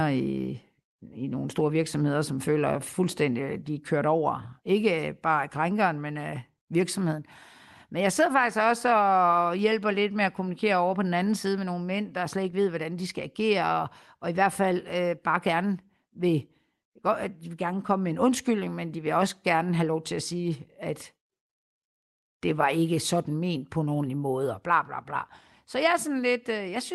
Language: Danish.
i i nogle store virksomheder, som føler fuldstændig, de er kørt over. Ikke bare af krænkeren, men af virksomheden. Men jeg sidder faktisk også og hjælper lidt med at kommunikere over på den anden side med nogle mænd, der slet ikke ved, hvordan de skal agere, og, og i hvert fald øh, bare gerne vil, at de vil gerne komme med en undskyldning, men de vil også gerne have lov til at sige, at det var ikke sådan ment på nogen måde, og bla bla bla. Så jeg er sådan lidt, øh, jeg synes